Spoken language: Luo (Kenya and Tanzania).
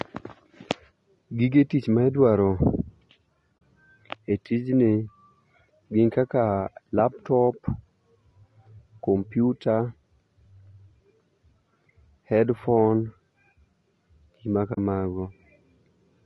Gige tich ma idwaro e tijni gin kaka laptop, kompyuta, headphones ma kamago.